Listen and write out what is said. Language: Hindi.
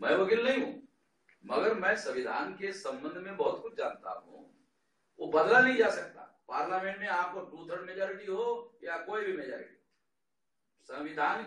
मैं वकील नहीं हूं मगर मैं संविधान के संबंध में बहुत कुछ जानता हूं वो बदला नहीं जा सकता पार्लियामेंट में आपको टू थर्ड मेजोरिटी हो या कोई भी मेजोरिटी संविधान